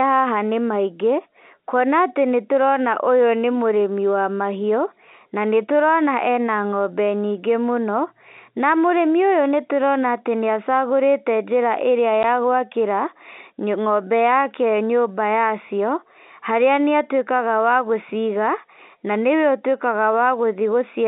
haha nĩ maingĩ, kuona atĩ nĩtũrona ũyũ nĩ mũrĩmi wa mahiũ, na nĩtũrona ena ng'ombe nyingĩ mũno, na mũrĩmi ũyũ nĩtũrona atĩ nĩacagũrĩte njĩra ĩrĩa ya gwakĩra, ng'ombe yake nyumba yacio, harĩa nĩatuĩkaga wa gũciga, na nĩwe ũtuĩkaga wa gũthiĩ